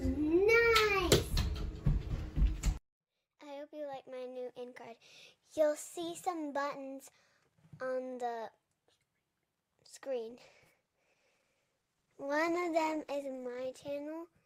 me. you'll see some buttons on the screen. One of them is my channel.